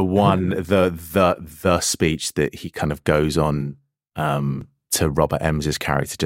one the the the speech that he kind of goes on um to Robert Emms's character